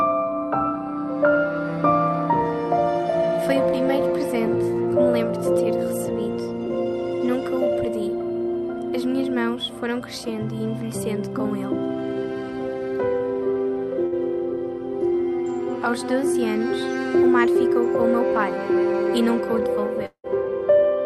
Foi o primeiro presente que me lembro de ter recebido. Nunca o perdi. As minhas mãos foram crescendo e envelhecendo com ele. Aos 12 anos, o mar ficou com o meu pai e nunca o devolveu.